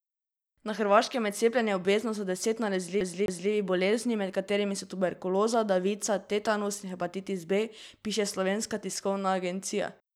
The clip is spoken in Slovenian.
Na Hrvaškem je cepljenje obvezno za deset nalezljivih bolezni, med katerimi so tuberkuloza, davica, tetanus in hepatitis B, piše Slovenska tiskovna agencija.